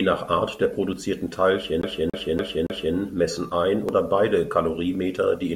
nach Art der produzierten Teilchen messen ein oder beide Kalorimeter die